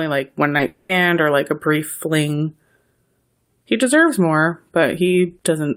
like one night stand or like a brief fling. He deserves more, but he doesn't